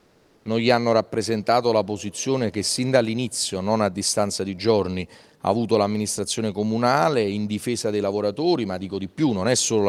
non gli hanno rappresentato la posizione che sin dall'inizio, non a distanza di giorni, ha avuto l'amministrazione comunale in difesa dei lavoratori, ma dico di più, non è solo la